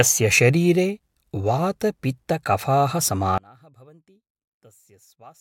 यस्य शरीरे वातपित्तकफाः समानाः भवन्ति तस्य